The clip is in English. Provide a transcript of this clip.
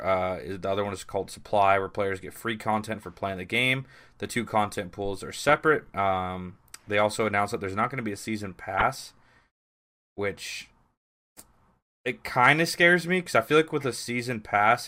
uh, is, the other one is called Supply, where players get free content for playing the game. The two content pools are separate. Um, they also announced that there's not going to be a season pass, which it kind of scares me because I feel like with a season pass,